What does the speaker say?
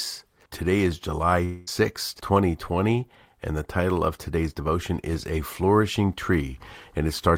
Today is July 6, 2020, and the title of today's devotion is A Flourishing Tree, and it starts